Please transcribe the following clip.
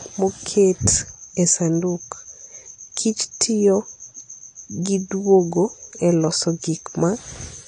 moket e sanduk ,kich tiyo giduogo e loso gik ma